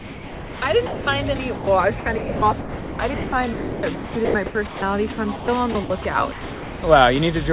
I didn't find any, well, I was trying to get them off my head. I didn't find any that suited my personality, so I'm still on the lookout. Wow, you need to